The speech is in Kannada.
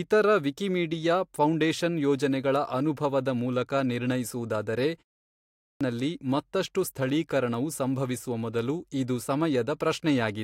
ಇತರ ವಿಕಿಮೀಡಿಯಾ ಫೌಂಡೇಶನ್ ಯೋಜನೆಗಳ ಅನುಭವದ ಮೂಲಕ ನಿರ್ಣಯಿಸುವುದಾದರೆ, ಕಾಮನ್ಸ್ನಲ್ಲಿ ಮತ್ತಷ್ಟು ಸ್ಥಳೀಕರಣವು ಸಂಭವಿಸುವ ಮೊದಲು ಇದು ಸಮಯದ ಪ್ರಶ್ನೆಯಾಗಿದೆ.